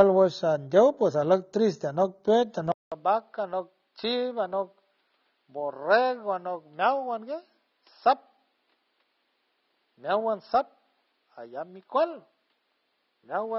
wesh andiok pues ajlock triste anok püt, anok vaca, anok chivo, anok borrego, anok meawan gue sap meawan sak ayam mi kual meawan